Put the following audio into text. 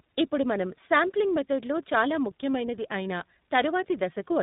ఇప్పుడు మనం sampling method లో చాలా ముఖ్యమైనది అయిన తరువాతి దశకు